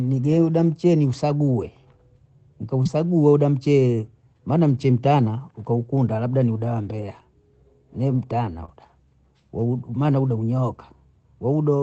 nigeuda mcheye niusague, nikausagua uda mcheye maana mcheye mtana ukaukunda labda ni uba wa Mbeya ne mtana uda maana uda umenyooka waudodo